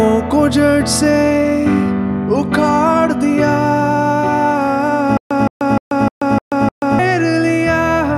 को जड़ से उखाड़ दिया घेर लिया